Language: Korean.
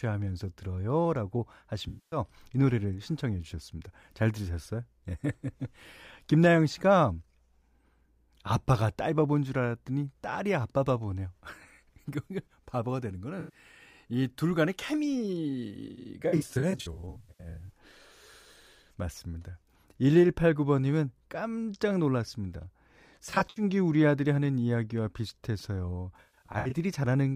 아쉬워하면서 들어요. 라고 하시면서 이 노래를 신청해 주셨습니다. 잘 들으셨어요? 예. 김나영 씨가 아빠가 딸 바본 줄 알았더니 딸이 아빠 바보네요. 바보가 되는 거는 이 둘 간의 케미가 있어야죠. 예. 맞습니다. 1189번님은 깜짝 놀랐습니다. 사춘기 우리 아들이 하는 이야기와 비슷해서요. 아이들이 잘하는